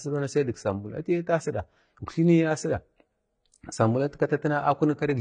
sidoni sai dik sambul atiyi ata sida, uktliniyiasida sambul atu kata tina akunik karik